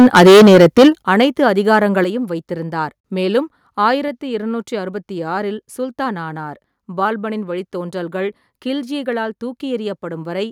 அதே நேரத்தில் அனைத்து அதிகாரங்களையும் வைத்திருந்தார், மேலும் ஆயிரத்து இருநூற்று அறுபத்தி ஆறில் சுல்தானானார். பால்பனின் வழித்தோன்றல்கள் கில்ஜிகளால் தூக்கியெறியப்படும் வரை